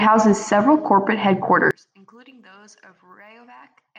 houses several corporate headquarters, including those of Rayovac